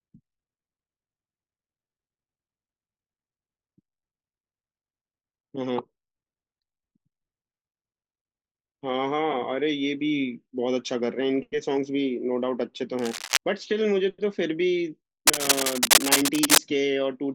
हाँ हाँ हाँ अरे ये भी बहुत अच्छा कर रहे हैं इनके सॉन्ग्स भी नो डाउट अच्छे तो हैं बट स्टिल मुझे तो फिर भी नाइन्टीज के और टू